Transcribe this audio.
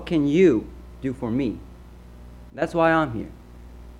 can you do for me? That's why I'm here.